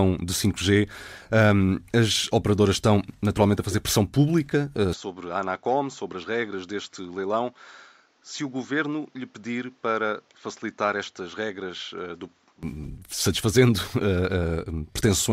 de 5G, um, as operadoras estão naturalmente a fazer pressão pública uh, sobre a Anacom, sobre as regras deste leilão. Se o governo lhe pedir para facilitar estas regras, uh, do, satisfazendo uh, pretensões